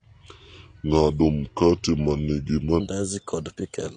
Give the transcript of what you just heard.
ng'ado mkate manigi mandazi kod pikel